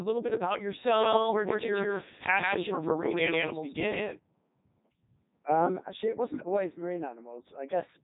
a little bit about yourself. Where did your passion for marine animals begin? Um, actually, it wasn't always marine animals. I guess